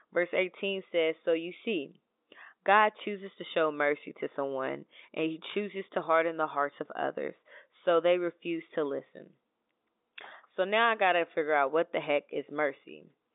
Verse 18 says, so you see, God chooses to show mercy to someone and he chooses to harden the hearts of others, so they refuse to listen. So now I got to figure out what the heck is mercy.